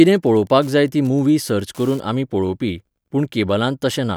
कितें पळोवपाक जाय ती मुव्ही सर्च करून आमी पळोवपी, पूण केबलांत तशें ना.